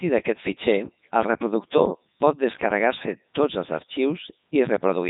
d'aquest fitxer el reproductor pot descarregar-se tots els arxius i